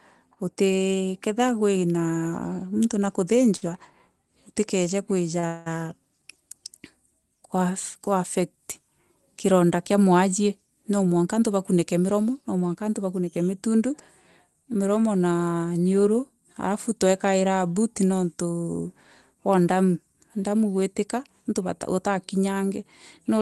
utii. Ketheriwa wina muntu niakuthinjwa utikeeje kuija kwa kwaffect kironda kia mwajie no mwanka anti bakunike muromo no mwanka antu bakunike mitundu, miromo na nguuru, arafu twakagaira boot niuntu bwa damu, damu guitika antu utaakingange no